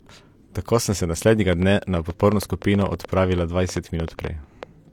Tako sem se naslednjega dne na podporno skupino odpravila dvajset minut prej.